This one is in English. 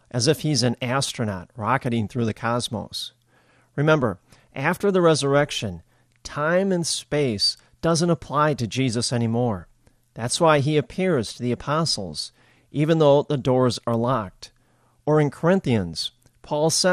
as if he's an astronaut rocketing through the cosmos. Remember, after the resurrection, time and space doesn't apply to Jesus anymore. That's why he appears to the apostles, even though the doors are locked. Or in Corinthians, Paul